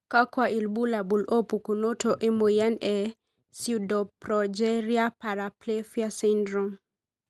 kakwa ilbulabul opukunoto emoyian e pseudoprogeria paraplefia syndrome?